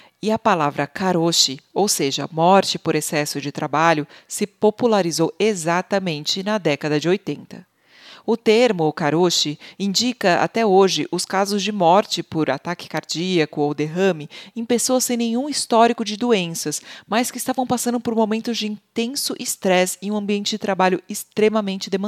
e a palavra karoshi, ou seja, morte por excesso de trabalho, se popularizou exatamente na década de 80. O termo karoshi indica até hoje os casos de morte por ataque cardíaco ou derrame em pessoas sem nenhum histórico de doenças, mas que estavam passando por momentos de intenso estresse em um ambiente de trabalho extremamente